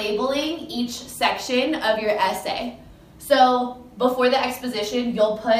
labeling each section of your essay. So before the exposition, you'll put